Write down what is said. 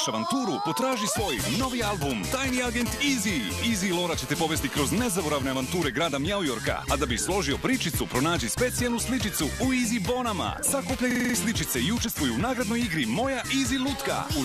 avanturu, potraži svoj novi album Tajni agent Easy. Easy Lora će te povesti kroz nezaboravne avanture grada Mjaujorka. A da bi složio pričicu, pronađi specijalnu sličicu u Easy Bonama. Sakupljaj sličice i učestvuj u nagradnoj igri Moja Easy Lutka.